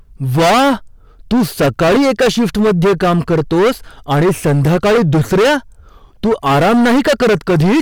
व्वा! तू सकाळी एका शिफ्टमध्ये काम करतोस आणि संध्याकाळी दुसऱ्या! तू आराम नाही का करत कधीच?